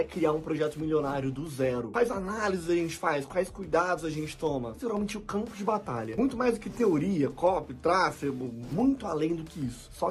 criar um projeto milionário do zero. Quais análises a gente faz, quais cuidados a gente toma. Geralmente o campo de batalha. Muito mais do que teoria, copy, tráfego, muito além do que isso. Só